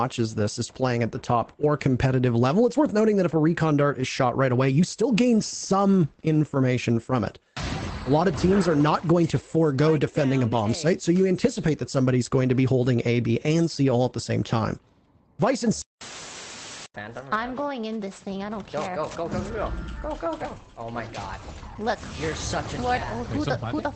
watches this is playing at the top or competitive level. It's worth noting that if a recon dart is shot right away, you still gain some information from it. A lot of teams are not going to forego defending a bomb site, so you anticipate that somebody's going to be holding A, B, and C all at the same time. Vice and Phantom? I'm going in this thing. I don't care. Go, go, go, go, go, go, go. Oh my god. Look. You're such a. What? who, the, who the